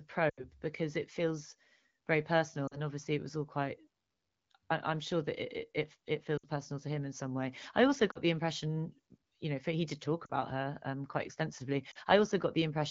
probe because it feels very personal and obviously it was all quite I, am sure that it, it, it feels personal to him in some way i also got the impression you know he did talk about her um, quite extensively i also got the impression